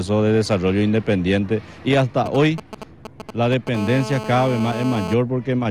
de desarrollo independiente y hasta hoy la dependencia cada vez más es mayor porque